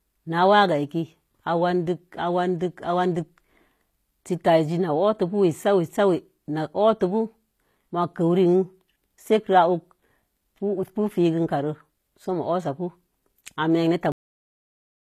na waga āki āwadu āwadi sita ē zi na wutokəwesawe ma ku'u hi sərek awuke figə rə somo uwusamu ameki neta